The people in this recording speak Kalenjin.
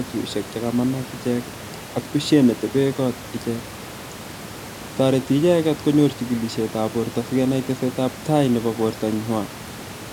che kamach ichek ak besiet netebekot ichek. Tireti icheget konyor chigilisietab borto sigenai tesetabtai nebo bortanywan,